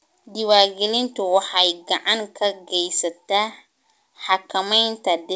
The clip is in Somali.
Diiwaangelintu waxay gacan ka geysataa xakamaynta